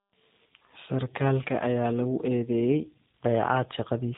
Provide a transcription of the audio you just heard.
Sarkaalka ayaa lagu eedeeyay dayacaad shaqadiisa.